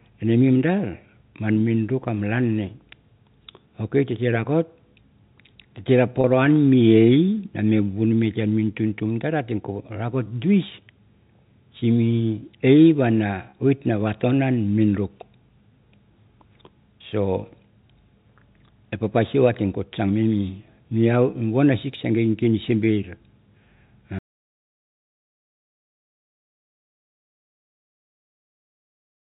Na mi madar man man minaruk a malan nge ok te raka na poro ngen my ie na vuni tu mabar ta rokot duice simu mi ie va vit na voton mi minawaruk so e dada siu keni at tem no chang mi vanasik se git simder